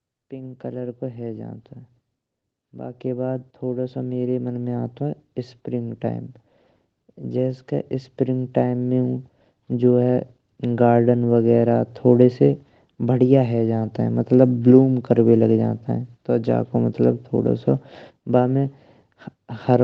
Pink colour को है जानतुये। बाके बाद थोड़ो सो मेरे मन में आंतुये स्प्रिंग टाइम जैस के स्प्रिंग टाइम मियु गार्डन वगेरा थोड़े से बढ़िया है जानते मतलब ब्लूम करवे लग जानतेये। जाको मतलब बमे थोड़ो सो हरों